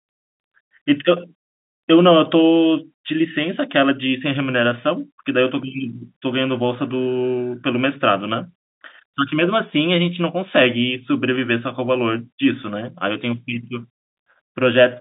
e eu, eu não, eu tô de licença, aquela de sem remuneração, porque daí eu tô, ganhando- tô ganhando bolsa do, pelo mestrado, né? Só que mesmo assim a gente não consegue sobreviver só com o valor disso, né? Aí eu tenho feito projetos,